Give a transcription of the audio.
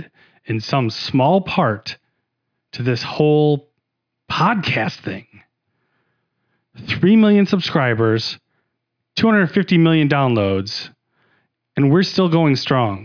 in some small part to this whole podcast thing. 3 million subscribers, 250 million downloads, and we're still going strong.